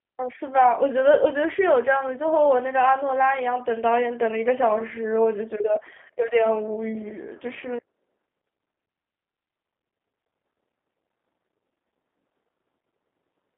哦，是吧？我觉得，我觉得是有这样的，就和我那个阿诺拉一样，等导演等了一个小时，我就觉得有点无语。就是